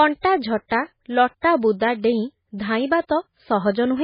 କଣ୍ଟାଝଟା ଲଟାବୁଦା ଡେଇଁ ଧାଇଁବା ତ ସହଜ ନୁହେଁ ।